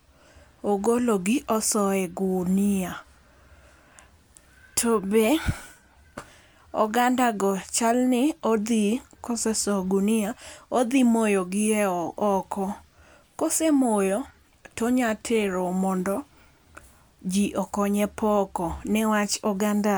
ogologi, osoyo e ogunia. To be, oganda go chal ni odhi, kosesoyo gi ei ogunia, odhi moyo gi oko. Kosemoyo, tonya terogi mondo ji okonye poko. Ne wach, oganda